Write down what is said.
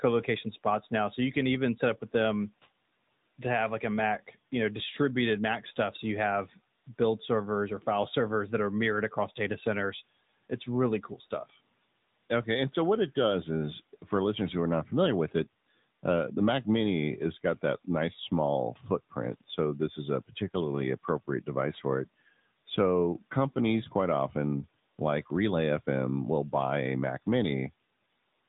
co-location spots now, so you can even set up with them to have like a Mac, you know, distributed Mac stuff. So you have build servers or file servers that are mirrored across data centers. It's really cool stuff. Okay, and so what it does is, for listeners who are not familiar with it, uh, the Mac Mini has got that nice small footprint. So this is a particularly appropriate device for it. So companies quite often like Relay FM will buy a Mac Mini